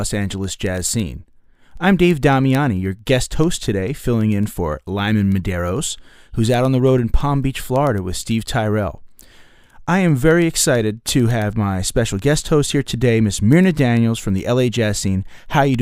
Angeles jazz scene. I'm Dave Damiani, your guest host today, filling in for Lyman Medeiros, who's out on the road in Palm Beach, Florida with Steve Tyrell. I am very excited to have my special guest host here today, Miss Myrna Daniels from the LA Jazz Scene. How you